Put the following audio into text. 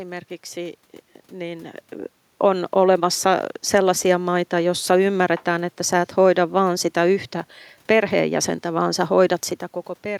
esimerkiksi niin on olemassa sellaisia maita, jossa ymmärretään, että sä et hoida vaan sitä yhtä perheenjäsentä, vaan sä hoidat sitä koko